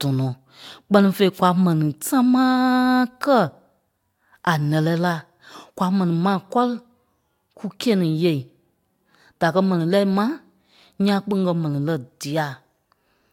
dɔnɔ kpɛ́ni fêi fá mɛni támaa-aa kɛ́ a lɛ́lɛɛ la. Kwa mɛni mai kɔri kukia-ní nyeei. Da kɛ̀ mɛni lɛ́ mai nyaŋ kpîŋ ŋa mɛni lɛ́ dia.